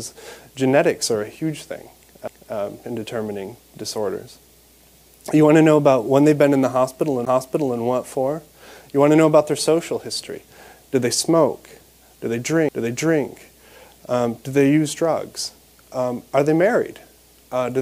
genetics are a huge thing. Um, in determining disorders. You want to know about when they've been in the hospital and what for. You want to know about their social history. Do they smoke? Do they drink? Um, do they use drugs? Um, are they married? Uh, do